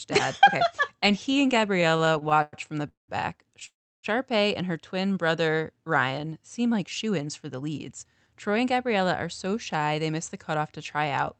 Dad. Okay. and he and Gabriella watch from the back. Sharpay and her twin brother, Ryan, seem like shoe ins for the leads. Troy and Gabriella are so shy they miss the cutoff to try out,